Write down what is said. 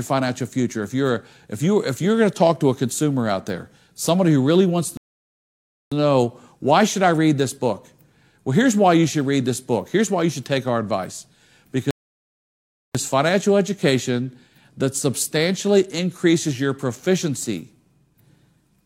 financial future. If you're, if, you, if you're going to talk to a consumer out there, somebody who really wants to know, why should I read this book? Well, here's why you should read this book. Here's why you should take our advice. Because financial education that substantially increases your proficiency